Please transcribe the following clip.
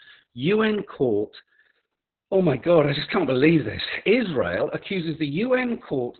UN court. Oh my God, I just can't believe this. Israel accuses the UN court